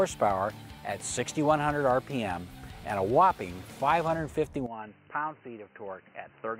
horsepower at 6,100 RPM and a whopping 551 pound-feet of torque at